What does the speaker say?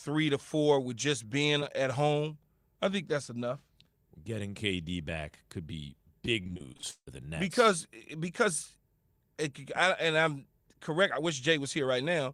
three to four with just being at home, I think that's enough. Getting KD back could be big news for the Nets because because it, I, and I'm correct. I wish Jay was here right now.